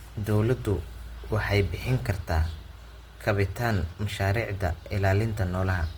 Dawladdu waxay bixin kartaa kabitaan mashaariicda ilaalinta noolaha.